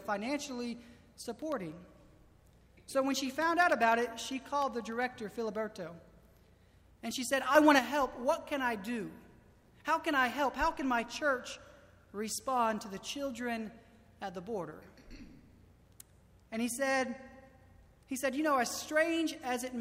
financially supporting. So when she found out about it, she called the director, Filiberto. And she said, I want to help. What can I do? How can I help? How can my church respond to the children at the border? And he said, he said, you know, as strange as it